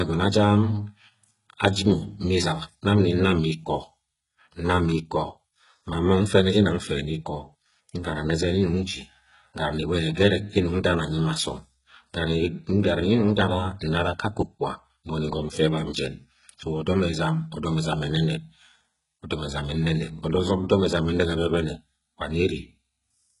egono aja-m-m aji mọ ma izaba nam imi na ma iko, na ma iko ma mong mfene jinong mfene iko ngara ni ezen ye nung nji ngara ni ule gerek nung ndana nyi ma asom ndan-ngara ni ye nung ndana nara akake okpuga m-moni ngom mfe bam jin, so, odom ezam, odom ezam eneneb, odom ezam emeneb odoze odom ezam enege ebebene wa ne ene.